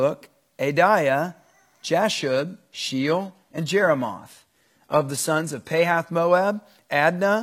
Adaiah, Jashub, Sheal, and Jeremoth. Of the sons of Pahath Moab, Adna,